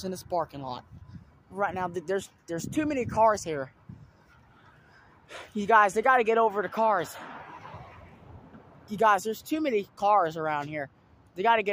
in this parking lot right now. There's there's too many cars here. You guys, they got to get over the cars. You guys, there's too many cars around here. They got to get